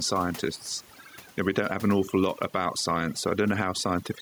scientists we don't have an awful lot about science, so I don't know how scientific